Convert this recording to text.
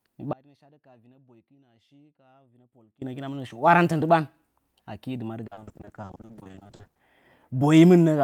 ɓariye hɨkina mɨnə shi warantə ndɨɓan. Akɨ mi dimadɨ gamɨn hɨkina dzuu ka hoɗa boye. Boyen na